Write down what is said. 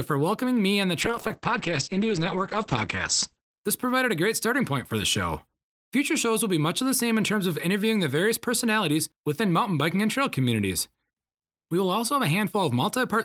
for welcoming me and the Trail EAffect podcast into his network of podcasts. This provided a great starting point for the show. Future shows will be much of the same in terms of interviewing the various personalities within mountain biking and trail communities. We will also have a handful of multi part